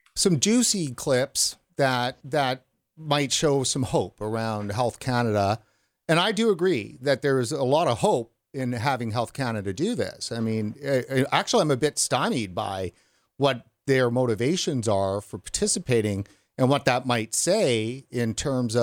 some juicy clips that that might show some hope around Health Canada. And I do agree that there is a lot of hope in having Health Canada do this. I mean, actually, I'm a bit stymied by what their motivations are for participating and what that might say in terms